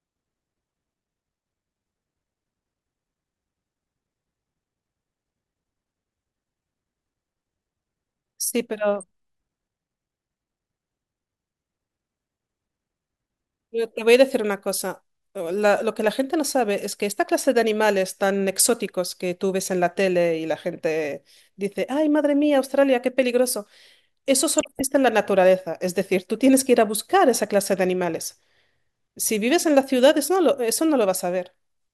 Sí, pero yo te voy a decir una cosa. Oh, La- lo que la gente no sabe es que esta clase de animales tan exóticos que tú ves en la tele y la gente dice, ay, madre mía, Australia, qué peligroso. Eso solo existe en la naturaleza. Es decir, tú tienes que ir a buscar esa clase de animales. Si vives en la ciudad, eso no lo, eso no lo vas a ver.